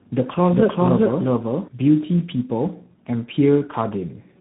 The Closet Lover Beauty People and Pierre Cardin